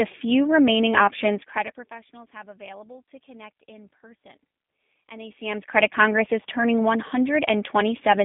few remaining options credit professionals have available to connect in person. NACM's Credit Congress is turning 127